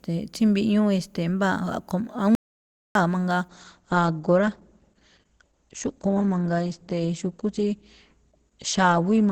e̱ste̱e̱, tsí mbiꞌñúú, es̱te̱e̱, mbáa a̱ko̱, awúun xtáa mangaa a̱go̱ rá, xúꞌkho̱ má mangaa, e̱ste̱e̱, xu̱kú tsíí, xa̱wí